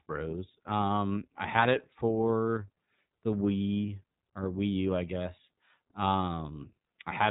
Bros. Um, I had it for the Wii or Wii U, I guess. Um, I have